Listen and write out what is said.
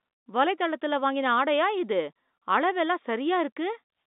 வலைத்தளத்துல வாங்கின ஆடையா இது, அளவெல்லாம் சரியா இருக்கு.